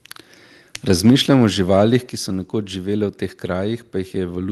Razmišljam o živalih, ki so nekoč živele v teh krajih, pa jih je